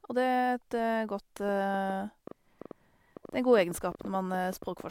Og det er et godt det er en god egenskap når man er språkforsker.